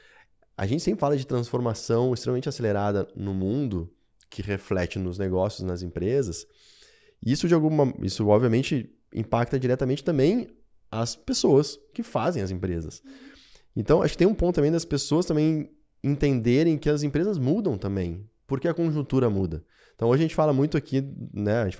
A gente sempre fala de transformação extremamente acelerada no mundo, que reflete nos negócios, nas empresas. Isso de alguma, isso obviamente impacta diretamente também as pessoas que fazem as empresas. Então, acho que tem um ponto também das pessoas também entenderem que as empresas mudam também, porque a conjuntura muda. Então, hoje a gente fala muito aqui, né, a gente